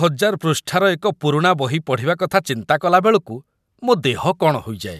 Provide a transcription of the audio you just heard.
୧୦୦୦ ପୃଷ୍ଠାର ଏକ ପୁରୁଣା ବହି ପଢ଼ିବା କଥା ଚିନ୍ତା କଲାବେଳକୁ ମୋ ଦେହ କ'ଣ ହୋଇଯାଏ।